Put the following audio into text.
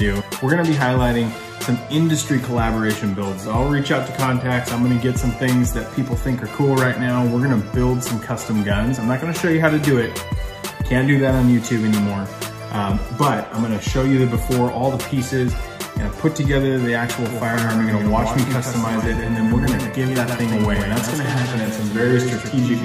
do, we're gonna be highlighting some industry collaboration builds. I'll reach out to contacts. I'm gonna get some things that people think are cool right now. We're gonna build some custom guns. I'm not gonna show you how to do it. Can't do that on YouTube anymore. Um, but I'm gonna show you the before, all the pieces, and put together the actual firearm. You're gonna watch me customize it, and then we're gonna give that thing away. And that's gonna happen at some very strategic